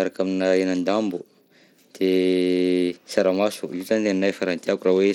miaraka aminà henan-dambo, de saramaso, io zany ny anahy farany tiako raha hoe